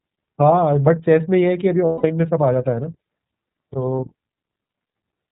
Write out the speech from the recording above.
हाँ but chess में ये है कि अभी ऑनलाइन में सब आ जाता है ना तो